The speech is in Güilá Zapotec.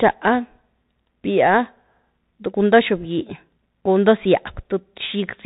ndxa, byáa, cun doh xob giny, cun doh zyab, th bxig